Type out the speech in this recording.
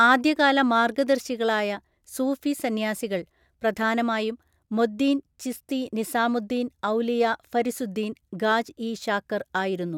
ആദ്യകാല മാർഗദർശി കളായ സൂഫി സന്യാസികൾ പ്രധാനമായും മൊദ്ദീൻ ചിസ്തി നിസാമു ദ്ദീൻ ഔലിയ ഫരിസുദ്ദീൻ ഗാജ് ഇ ശാകർ ആയിരുന്നു.